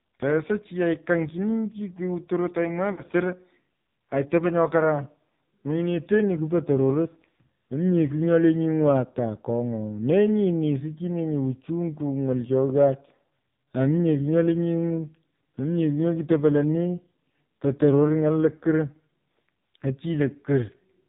Peyasa chi aai kang kyini ki kwiwu tororot aimwaa soro. aituponyo nyo karam. nginyinetenyi k’po tororot. mominye kigh nyoie nyeng’u ata akony’oo. nee nyini sichinenyi uchungun ng’al cho ghaach aa mominye kigh nyole nyeng’u mominye kigh nyo kitopo lonee ko toror ng’al lokurr. ko chii lokurr.